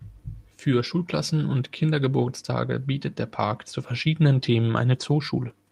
Für Schulklassen und Kindergeburtstage bietet der Park zu verschiedenen Themen eine Zooschule.